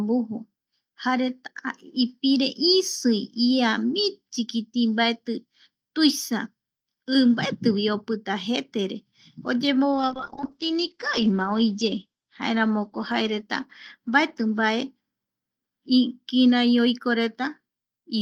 yandambuju jare ipire isii ia michii mbaeti tuisa i mbaeti opita jetere oyemo vava otini kavima oiyejaeramoko jaereta mbati mbae kirai oikoreta